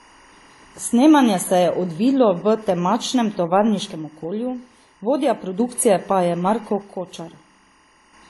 Snemanje se je odvilo v temačnem tovarniškem okolju, vodja produkcije pa je Marko Kočar.